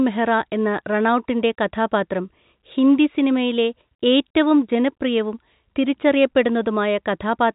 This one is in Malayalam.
മെഹ്റ എന്ന റണൗട്ടിൻ്റെ കഥാപാത്രം ഹിന്ദി സിനിമയിലെ ഏറ്റവും ജനപ്രിയവും തിരിച്ചറിയപ്പെടുന്നതുമായ